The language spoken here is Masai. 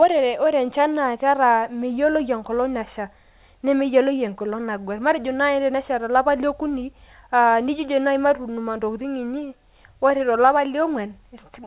ore enchan na keeta meyioloi enkolong nasha, nemeyioloi enkolong nagwer matajo nai tenesha tolapa leokuni aa nijojo nai matuun intokitin inyi ore tolapa leongwan